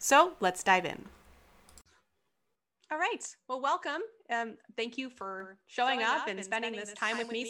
So let's dive in. All right. Well, welcome. Um, thank you for showing up and spending this time with me